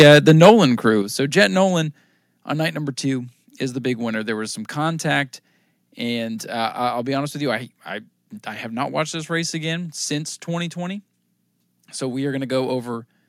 uh, the Noland crew. So Jett Noland on night number two is the big winner. There was some contact, and uh, I'll be honest with you, I, I I have not watched this race again since 2020. So we are going to go over